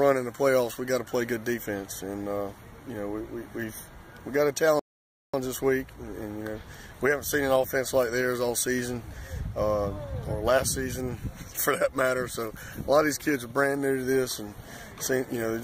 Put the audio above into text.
run in the playoffs, we got to play good defense, and uh, you know we, we, we've we got a challenge this week, and, and you know we haven't seen an offense like theirs all season. Uh, or last season for that matter. So a lot of these kids are brand new to this and seen, you know, they